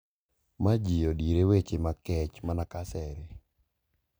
Ma ji odire weche makech mana ka asere.